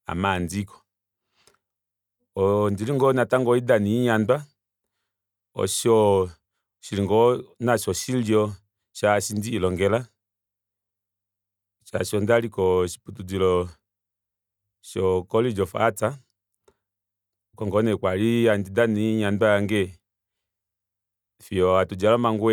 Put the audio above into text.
ame handiiko ondili ngoo natango ohaidana oinyandwa osho shili ngoo oshilyo shaasho ndelilongela shaashi ondali koshiputudilo sho college of arts okongoone kwali hatu dana oinyandwa yange fiyo hatu djala omanguwo